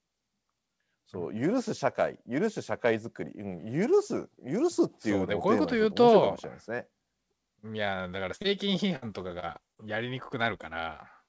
そう、許す社会、許す社会づくり、うん、許す、許すっていうね、こういうこと言うと、いね、いや、だから政権批判とかがやりにくくなるから、